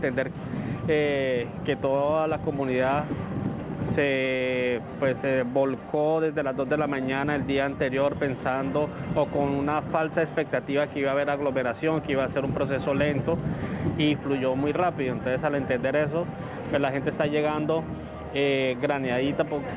entender eh, que toda la comunidad se, pues, se volcó desde las 2 de la mañana el día anterior pensando o con una falsa expectativa que iba a haber aglomeración, que iba a ser un proceso lento y fluyó muy rápido. Entonces al entender eso, pues, la gente está llegando eh, graneadita, por,